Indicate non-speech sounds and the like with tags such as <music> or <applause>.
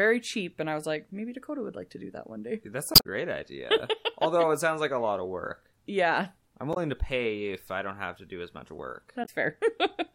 very cheap, and I was like, maybe Dakota would like to do that one day. Dude, that sounds like a great idea. <laughs> Although it sounds like a lot of work. Yeah. I'm willing to pay if I don't have to do as much work. That's fair. <laughs>